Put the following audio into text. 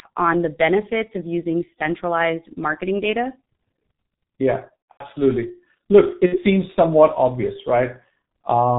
on the benefits of using centralized marketing data? Yeah, absolutely. Look, it seems somewhat obvious, right? Um,